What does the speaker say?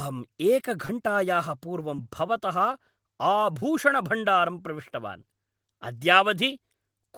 अहं एकघण्टायाः पूर्वं भवतः आभूषणभण्डारं प्रविष्टवान्, अद्यावधि